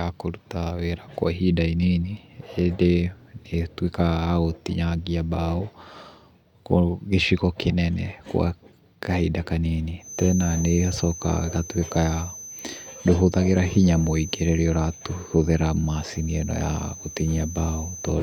ya kũruta wĩra kwa ihinda inini, hĩndĩ ĩtuĩkaga ya gũtinagia mbao gĩcigo kĩnene gwa kahinda kanini. Tena nĩ ĩgacoka ĩgatuĩka ya ndũhũthagĩra hinya mũingĩ rĩrĩa ũrahũthĩra macini ĩno ya gũtinia mbao, tondũ